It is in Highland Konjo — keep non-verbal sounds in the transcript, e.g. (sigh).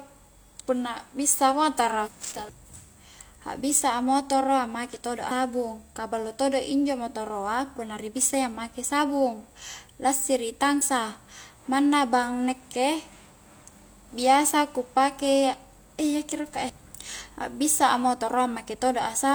punna (laughs) bissa a motoro akbissa a motoro ammake todo a sabung ka ballo todo injo motoroa punna ri bissai ammake sabung, lassiri i tangkasa manna bang nakke biasa ku pakei eiaki rolo kak e akbissa a motoro ammake todo a